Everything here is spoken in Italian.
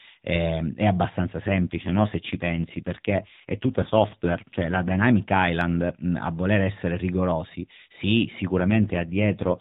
è, ehm, è abbastanza semplice no? se ci pensi perché è tutta software cioè la Dynamic Island a voler essere rigorosi sì sicuramente ha dietro